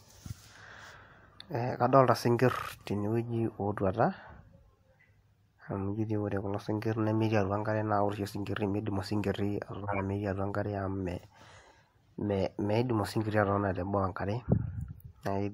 Ee kadolta sinkir tene wueji ootuata amu iji dii ore kulo sinkir emetii atua enkare naa ore oshi osinkiri miidim osinkiri atotona metii atua enkare amu me me meidim osinkiri atotona te boo enkare, naake